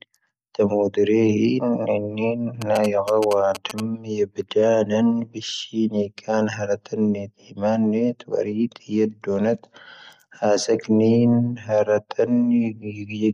ⴼⵓⵓⵍ ⵎⴰⵏⴻⴻⵏ,. ⴰⵡⴰⵏ ⵔⴰⵀⵉ ⵢoⵢⴻⵏ, ⵢⵉ ⵍⴰⴳⵀⴰⴰⵇ ⴼⵓⵓⵍ ⵎⴰⵏⴻⴻⵏ,. ⴽⵀⴷⵎⵉⵍ ⴼⵓⵓⵍ ⵎⴰⵏⴻⴻⵏ, ⵏⴳⵎⵉⴽ ⵔⴰⵀⵉ ⵢⵉ ⵎⴰⴼooⵏ, ⵢⵉ